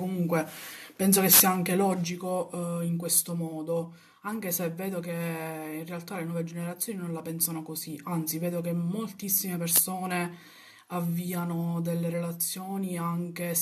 comunque penso che sia anche logico, eh, in questo modo, anche se vedo che in realtà le nuove generazioni non la pensano così, anzi, vedo che moltissime persone avviano delle relazioni anche